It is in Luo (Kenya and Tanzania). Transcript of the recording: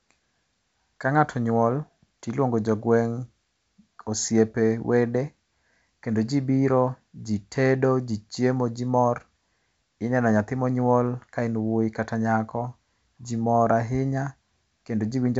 Ka ng'ato onyuol to iluongo jogweng' , osiepe, wede kendo ji biro ji tedo ji chiemo ji mor, ineno nyathi monyuol ka en wuoyi kata nyako, ji mor ahinya kendo ji winjo